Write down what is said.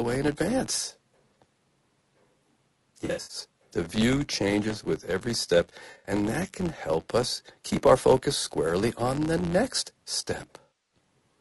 way in advance. Yes, the view changes with every step, and that can help us keep our focus squarely on the next step.